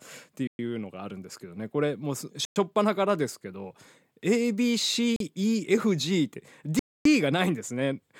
ていうのがあるんですけどね。これもうしょっぱなからですけど、A, B, C, E, F, G って D がないんですね。